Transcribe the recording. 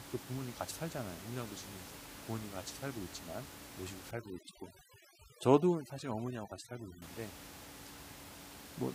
부모님 같이 살잖아요. 유무장도 지금 부모님과 같이 살고 있지만 모시고 살고 있고 저도 사실 어머니하고 같이 살고 있는데 뭐